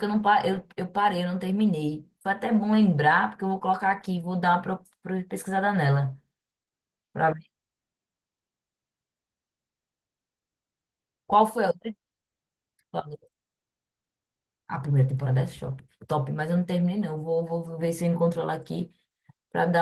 que eu não pa- eu, eu parei, eu não terminei. Foi até bom lembrar, porque eu vou colocar aqui, vou dar uma pro- pro- pesquisada nela, pra ver qual foi a outra que tu falou. A primeira temporada é shop, top, mas eu não terminei, não. Vou, vou ver se eu encontro ela aqui pra dar